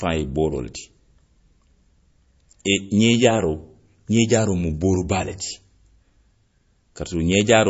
faŋ ye booroo le ti. E ňee jaaroo, ňee jaaroo mu boori baa le ti. kaatu ňee jaaroo.